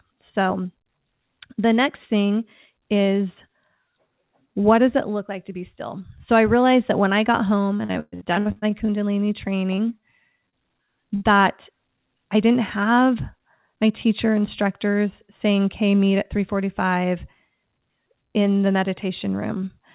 So the next thing is what does it look like to be still? So I realized that when I got home and I done with my Kundalini training, that I didn't have my teacher instructors saying K meet at 345 in the meditation room.